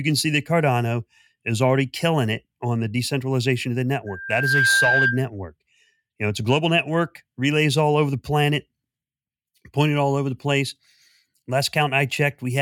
can see that Cardano is already killing it on the decentralization of the network. That is a solid network. You know, it's a global network, relays all over the planet pointed all over the place. Last count I checked, we